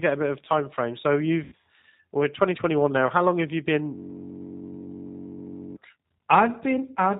get a bit of time frame? So you've we're 2021 now. How long have you been I've been out